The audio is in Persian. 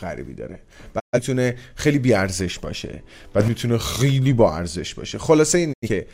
غریبی داره بعد میتونه خیلی بی ارزش باشه بعد میتونه خیلی با ارزش باشه خلاصه اینی که